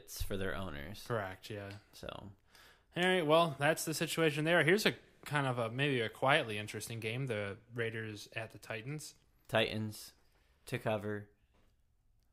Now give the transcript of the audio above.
for their owners. Correct. Yeah. So, all right. Well, that's the situation there. Here's a kind of a maybe a quietly interesting game: the Raiders at the Titans. Titans to cover.